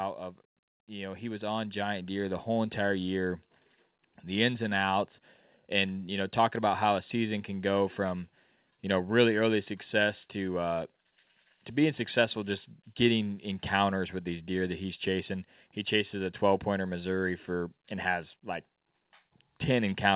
of you know, he was on Giant Deer the whole entire year, the ins and outs, and you know, talking about how a season can go from, you know, really early success to uh, to being successful, just getting encounters with these deer that he's chasing. He chases a twelve pointer Missouri for and has like ten encounters